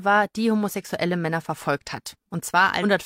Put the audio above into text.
war, die homosexuelle Männer verfolgt hat. Und zwar als es den Paragraphen